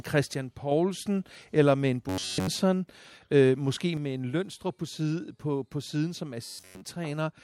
Christian Poulsen, eller med en Bo Svensson, øh, måske med en Lønstrup på, side, på, på siden som assistenttræner,